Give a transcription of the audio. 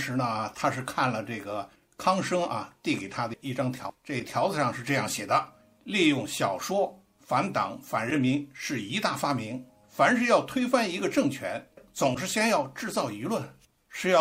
时呢，他是看了这个康生啊递给他的一张条这条子上是这样写的：“利用小说反党反人民是一大发明。”凡是要推翻一个政权，总是先要制造舆论，是要